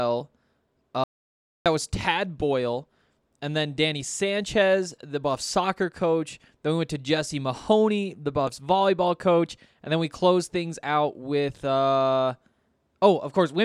Uh, that was Tad Boyle, and then Danny Sanchez, the Buffs soccer coach. Then we went to Jesse Mahoney, the Buffs volleyball coach, and then we closed things out with uh, oh, of course,